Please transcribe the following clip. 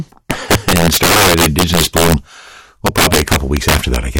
and started at Indigenous Bloom, well, probably a couple weeks after that, I